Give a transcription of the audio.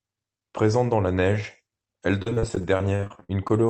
Présente dans la neige, elle donne à cette dernière une